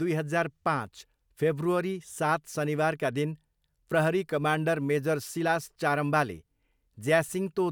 दुई हजार पाँच, फेब्रुअरी सात, शनिबारका दिन प्रहरी कमान्डर मेजर सिलास चारम्बाले ज्यासिङ्तो